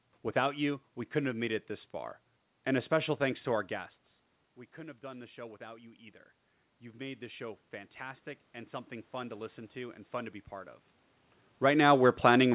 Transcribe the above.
Without you, we couldn't have made it this far. And a special thanks to our guests. We couldn't have done the show without you either. You've made this show fantastic and something fun to listen to and fun to be part of. Right now, we're planning